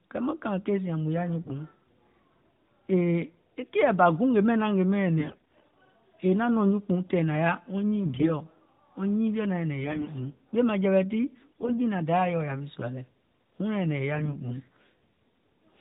maŋ kȧȧìŋ keì sìȧŋ mùŋ yaȧ nyùunkpùuŋ, yèè e keìɛ̀ bȧ guùŋ naŋ ngèè ɓɛìŋ nyɛ̀nɛ̀ŋ è naŋ nɔ̀ŋ nyuùŋkpùuŋ lɛ̀ nȧŋ yaȧ wɔŋ nyiiŋ gèeɔ̀, wɔŋ nyiiŋ wiɔ̀ naŋ nyɛ̀nɛ̀ŋ è yaà nyuùnkpùuŋ, e ɓìèmȧŋjɛ̀wɛ̀ tii, wo jìnȧŋ Dayàa yȧ wì sùà lɛ, wuŋ naŋ nyɛ̀nɛ̀ŋ è yaȧ nyuùnkpùuŋ,